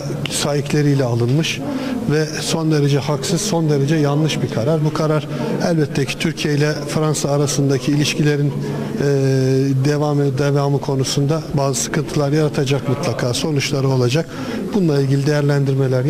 sahipleri ile alınmış ve son derece haksız, son derece yanlış bir karar. Bu karar elbette ki Türkiye ile Fransa arasındaki ilişkilerin e, devamı devamı konusunda bazı sıkıntılar yaratacak mutlaka sonuçları olacak. Bununla ilgili değerlendirmeler